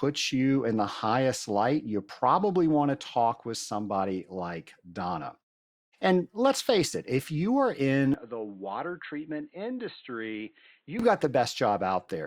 put you in the highest light, you probably want to talk with somebody like Donna. And let's face it, if you are in the water treatment industry, you have got the best job out there.